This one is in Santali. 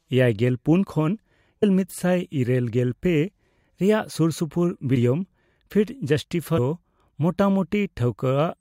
ᱮᱭᱟᱭᱜᱮᱞ ᱯᱩᱱ ᱠᱷᱚᱱ ᱜᱮᱞ ᱢᱤᱛᱥᱟᱭ ᱤᱨᱟᱹᱞᱜᱮᱞ ᱯᱮ ᱨᱮᱭᱟᱜ ᱥᱩᱨᱥᱩᱯᱩᱨ ᱵᱤᱞᱤᱭᱚᱢ ᱯᱷᱤᱴᱡᱚᱥᱴᱤᱯᱷᱚᱱ ᱫᱚ ᱢᱚᱴᱟᱢᱚᱴᱤ ᱴᱷᱟᱹᱣᱠᱟᱹ